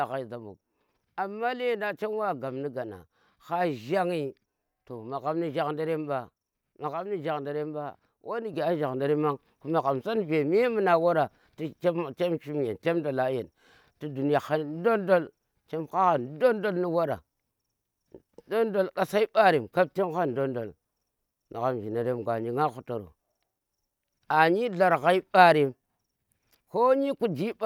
ghai zambuk. amma lendang chem wa gab ni gona ha gjangdi toh magham ni gjangderem ɓa. magham ni gjangdarem ba war nige a gjandorema tu magham san ve memuna wara chem cham shim cheme ndola yen ti dunye ha ndon ndol, chem hagha dondol nu wara dondol kasambarem chem hagha dondol magham jhinarem gwanji nga hutoro anyi dlar ghai mbarem ko nyi kuji